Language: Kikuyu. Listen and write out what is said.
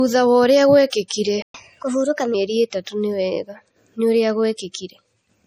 Thutha wa ũrĩa gũekĩkire, kũhurũka mĩeri ĩtatũ, nĩ wega nĩ ũrĩa gũekĩkire".